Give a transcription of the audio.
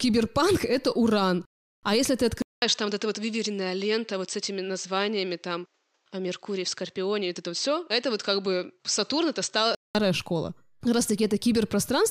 киберпанк — это уран. А если ты открываешь там вот эта вот выверенная лента вот с этими названиями там а Меркурий в Скорпионе, это вот все, это вот как бы Сатурн — это ста- старая школа. раз таки это киберпространство,